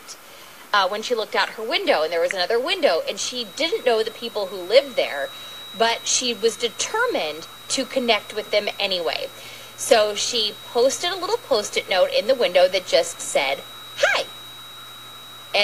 Uh, when she looked out her window and there was another window and she didn't know the people who lived there but she was determined to connect with them anyway so she posted a little post it note in the window that just said, Hi!